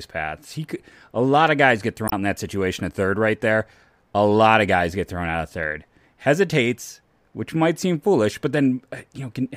paths. He could, a lot of guys get thrown in that situation at third right there. A lot of guys get thrown out at third. Hesitates, which might seem foolish, but then uh, you know can,